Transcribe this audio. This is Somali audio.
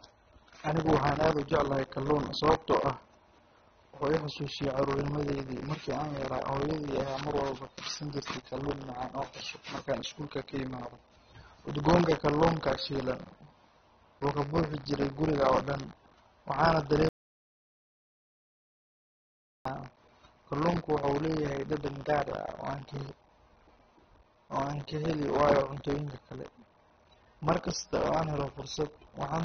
Aniga waxaan aad u jeclahay kalluun sababtoo ah waxa uu i xasuusiyaa carruurnimadaydii. Markii aan yaraa, hooyaday ayaa mar walba karsan jirtay kalluun macaan oo cusub markaan iskuulka ka imaado. Udgoonka kalluunka shiilan wuxuu ka buuxi jiray guriga oo dhan, waxaana dareemi cunayo. Kalluunku waxa uu leeyahay dhadhan gaar ah oo aan ka heli waayo cuntooyinka kale. Markasta oo aan helo fursad, waxaan